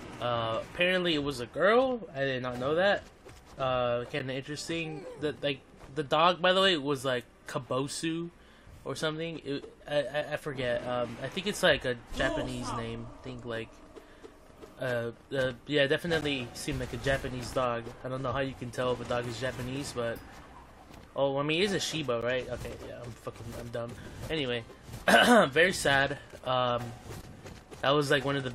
Uh, apparently it was a girl. I did not know that. Uh, kind of interesting. That like the dog, by the way, was like Kabosu or something. It, I, I, I forget. Um, I think it's like a Japanese name. think like uh, uh, yeah, definitely seemed like a Japanese dog. I don't know how you can tell if a dog is Japanese, but... Oh, I mean, he's a Shiba, right? Okay, yeah, I'm fucking, I'm dumb. Anyway, very sad. Um, that was like one of the